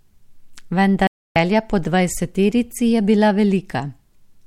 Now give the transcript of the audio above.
Vendar želja po dvajseterici je bila velika.